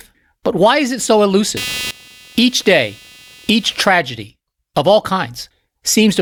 But why is it so elusive? Each day, each tragedy of all kinds seems to